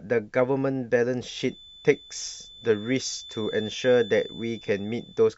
the government balance sheet takes the risk to ensure that we can meet those